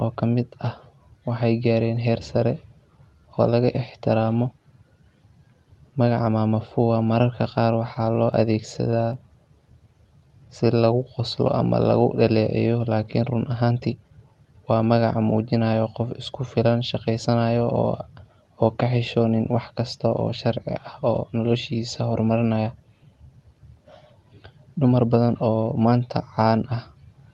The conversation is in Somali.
badan. Mama Fua waa magaca lagu tilmaamo qof isku kalsoon, shaqaysanaya, isla markaana aan ka xishoonin in uu qabto wax kasta oo sharci ah si uu noloshiisa u horumariyo. Inkasta oo magaca Mama Fua mararka qaar loo adeegsado si lagu qoslo ama lagu xaqiro, haddana run ahaantii waa magac astaan u aah qoof shaqesaanayo oo ka xisonin waax kasto oo sharcii aah . Haween badan ayaa maanta noloshooda